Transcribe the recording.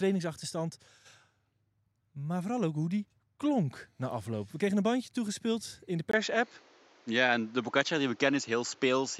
trainingsachterstand. Maar vooral ook hoe die klonk na afloop. We kregen een bandje toegespeeld in de pers-app. Ja, en de Boccaccia die we kennen is heel speels,